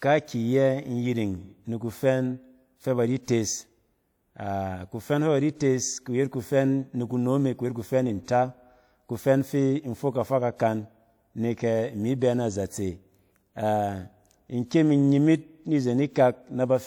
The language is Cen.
ka-kyi iyɛ in yiring ni kufɛn fɛ ba di tes. Kufɛn fɛ ba di tes kuyet kufɛn ni ku nom e kuyet kufɛn nta. Kufɛn fi in fok kafa kakan nek ɛ-imi bɛ na zatse. In kyem innyim yit ni zen ikak na